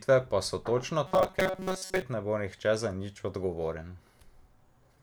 pa so točno take, da spet ne bo nihče za nič odgovoren.